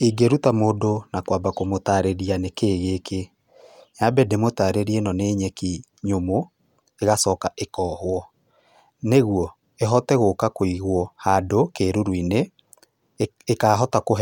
Ingĩruta mũndũ na kwamba kũmũtarĩria nĩ kĩ gĩkĩ. Nyambe ndĩmũtarĩrie ĩno nĩ nyeki nyũmũ, ĩgacoka ĩkohwo, nĩguo ĩhote gũka kũigwo handũ kĩruru-inĩ, ĩkahota kũheo